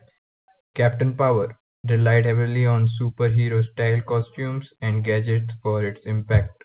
"Captain Power" relied heavily on super-hero style costumes and gadgets for its impact.